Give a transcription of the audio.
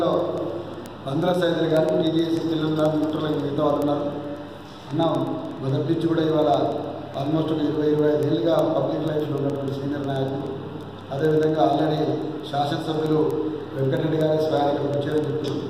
పంద్ర సైదులు కానీ టీడీఎస్ ఉన్నారు మిత్రులకు మిగతా వాళ్ళు ఉన్నారు అన్నాం మొదటి నుంచి కూడా ఇవాళ ఆల్మోస్ట్ ఒక ఇరవై ఇరవై ఐదేళ్ళుగా పబ్లిక్ లైఫ్లో ఉన్నటువంటి సీనియర్ నాయకులు అదేవిధంగా ఆల్రెడీ శాసనసభ్యులు వెంకటరెడ్డి గారి స్వాగ ఇక్కడికి వచ్చారని